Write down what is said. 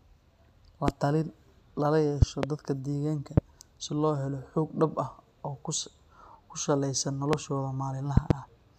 la-talin lala yeesho dadka deegaanka si loo helo xog dhab ah oo ku saleysan noloshooda maalinlaha ah.